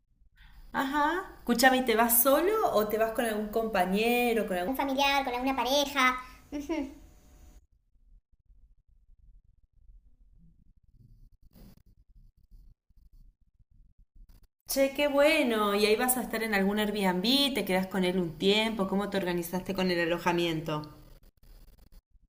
Ajá. Escúchame, ¿y te vas solo o te vas con algún compañero, con algún familiar, con alguna pareja? Che, qué bueno. ¿Y ahí vas a estar en algún Airbnb? ¿Te quedas con él un tiempo? ¿Cómo te organizaste con el alojamiento?